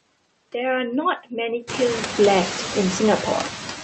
there are not many kilns left in Singapore